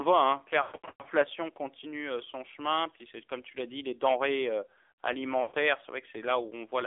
voit, hein. clairement, l'inflation continue euh, son chemin. Puis, comme tu l'as dit, les denrées euh, alimentaires, c'est vrai que c'est là où on voit